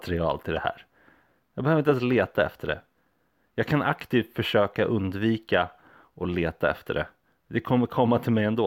material till det här. Jag behöver inte ens leta efter det. Jag kan aktivt försöka undvika och leta efter det. Det kommer komma till mig ändå.